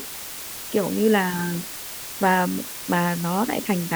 kiểu như là và mà nó lại thành